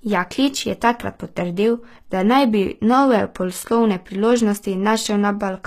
Jaklič je takrat potrdil, da naj bi nove poslovne priložnosti našel na